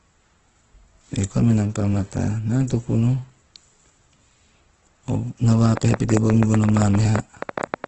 ei koa me nam pa mataa. Naa na toku nom, na vapeha pete bau mebona maa